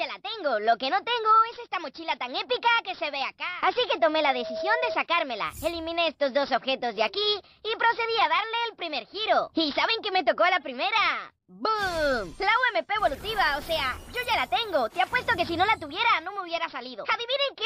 ya la tengo. Lo que no tengo es esta mochila tan épica que se ve acá. Así que tomé la decisión de sacármela. Eliminé estos dos objetos de aquí y procedí a darle el primer giro. ¿Y saben qué me tocó a la primera? ¡Boom! La UMP evolutiva, o sea, yo ya la tengo. Te apuesto que si no la tuviera no me hubiera salido. Adivinen qué